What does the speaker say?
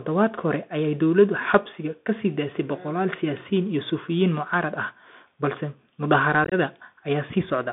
Todobaadkii hore ayay dawladdu xabsiga ka sii deysay boqollaal siyaasiyiin iyo suxufiyiin mucaarad ah, balse mudaaharaadyada ayaa sii socday.